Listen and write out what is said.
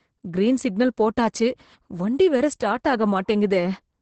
Green signal போட்டாச்சு, வண்டி வேற ஸ்டார்ட் ஆக மாட்டேங்குதே.